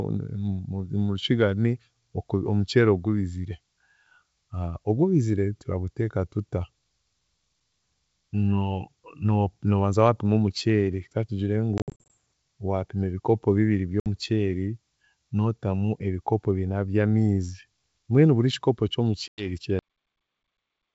omu Rukiga ni- oku- n’omuceeri ogubizire ogubizire turaguteeka tuta? No- no- noobanza waapiima omuceeri, katugire ngu waapiima ebikopo bibiri by’omuceeri, nootamu ebikopo bina by’amiizi, mbwenu buri kikopo ky’omuceeri ebikopo